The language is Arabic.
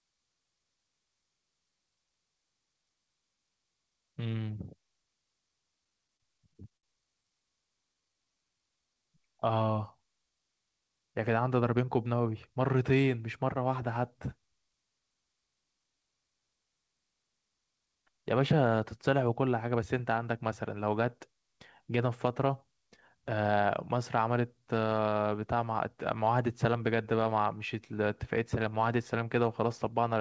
امم آه يا جدعان ده ضاربين كوب نووي مرتين مش مرة واحدة حتى يا باشا تتصلح وكل حاجة بس أنت عندك مثلا لو جت جينا في فترة آه مصر عملت آه بتاع مع... معاهدة سلام بجد بقى مع مش ات- اتفاقية سلام معاهدة سلام كده وخلاص طبقنا